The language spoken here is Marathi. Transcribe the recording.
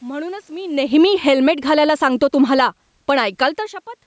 म्हणूनच मी नेहमी हेल्मेट घालायला सांगतो तुम्हाला, पण ऐकाल तर शपथ.